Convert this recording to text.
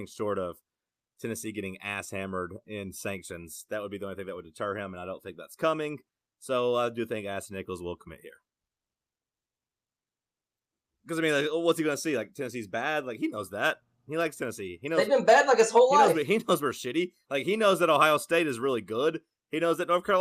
short of Tennessee getting ass hammered in sanctions, that would be the only thing that would deter him, and I don't think that's coming. So I do think Ass Nichols will commit here. Because I mean, like, what's he going to see? Like Tennessee's bad. Like he knows that. He likes Tennessee. He knows they've been bad like his whole he life. Knows, he knows we're shitty. Like he knows that Ohio State is really good, he knows that North